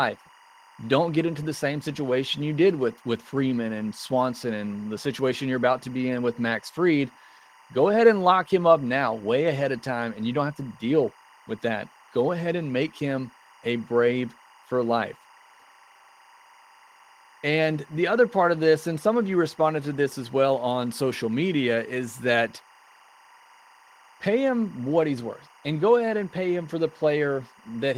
life. Don't get into the same situation you did with with Freeman and Swanson and the situation you're about to be in with Max Fried. Go ahead and lock him up now, way ahead of time, and you don't have to deal with that. Go ahead and make him a Brave for life. And the other part of this, and some of you responded to this as well on social media, is that pay him what he's worth and go ahead and pay him for the player that